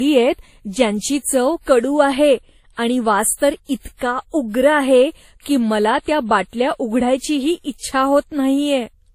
दिलीयेत, ज्यांची चव कडू आहे आणि वास तर इतका उग्र आहे की मला त्या बाटल्या उघडायचीही इच्छा होत नाहीये.